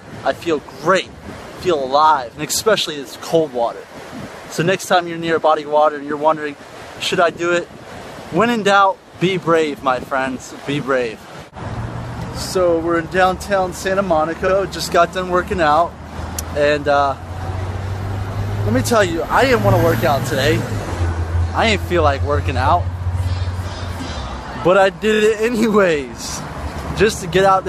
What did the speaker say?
I feel great feel alive, and especially it's cold water. So next time you're near a body of water and you're wondering, should I do it? When in doubt, be brave, my friends, be brave. So we're in downtown Santa Monica, just got done working out, and uh, let me tell you, I didn't want to work out today. I didn't feel like working out, but I did it anyways, just to get out